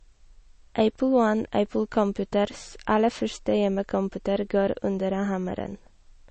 Apple 1, Apple Computers' aller første hjemmecomputer, går under hammeren.